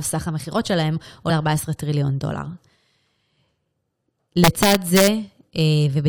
סך המכירות שלהם עולה על 14 טריליון דולר. לצד זה, אה,